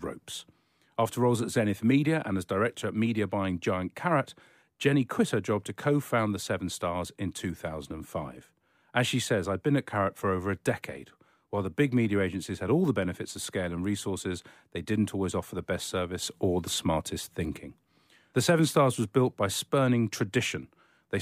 ropes. After roles at Zenith Media and as director at media buying Giant Carat, Jenny quit her job to co found the Seven Stars in 2005. As she says, I'd been at Carat for over a decade while the big media agencies had all the benefits of scale and resources, they didn't always offer the best service or the smartest thinking. The Seven Stars was built by spurning tradition. They